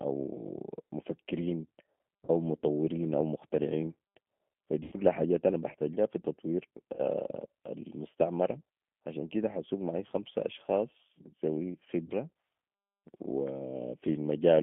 او مفكرين او متطورين او مخترعين فادي كلها حجات أنا بحتاج ليها في تطوير المستعمره عشان كده ح اسوق معاي خمسه أشخاص زوي خبرة في مجالم